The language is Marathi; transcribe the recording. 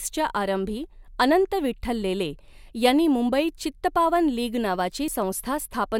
आरंभी अनंत विठठ्ल लेले यांनी मुंबईत चित्तपावन लीग नावाची संस्था स्थापन